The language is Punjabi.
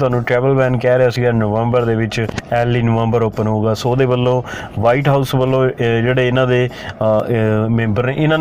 ਤੁਹਾਨੂੰ ਟ੍ਰੈਵਲ ਬੈਨ ਕਹਿ ਰਿਹਾ ਸੀਗਾ ਨਵੰਬਰ ਦੇ ਵਿੱਚ ਐਲੀ ਨਵੰਬਰ ਓਪਨ ਹੋਊਗਾ ਸੋ ਉਹਦੇ ਵੱਲੋਂ ਵਾਈਟ ਹਾਊਸ ਵੱਲੋਂ ਜਿਹੜੇ ਇਹਨਾਂ ਦੇ ਮੈਂਬਰ ਨੇ ਇਹਨਾਂ